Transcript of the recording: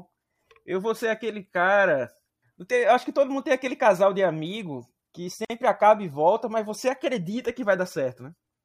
Eu vou ser aquele cara. acho que todo mundo tem aquele casal de amigo que sempre acaba e volta, mas você acredita que vai dar certo, né?